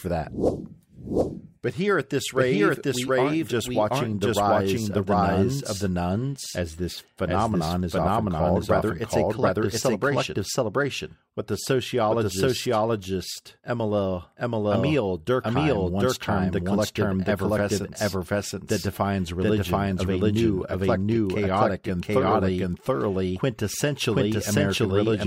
for that. But here at this rave, we aren't just watching the rise of the nones, as this phenomenon is often called, rather, it's a collective celebration. What the sociologist Emile, Emile Durkheim once termed the collective effervescence that defines religion of a new, eclectic, chaotic, and thoroughly quintessentially